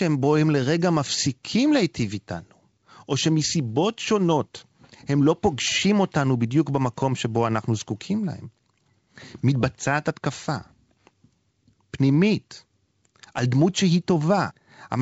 שהם בו הם לרגע מפסיקים להיטיב איתנו, או שמסיבות שונות הם לא פוגשים אותנו בדיוק במקום שבו אנחנו זקוקים להם, מתבצעת התקפה. פנימית, על דמות שהיא טובה.